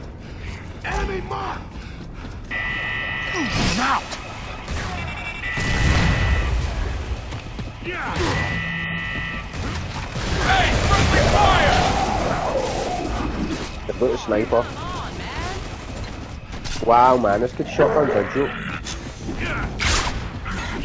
Enemy mark! Now! Hey, the British sniper. Wow, man, this good shotgun's a joke.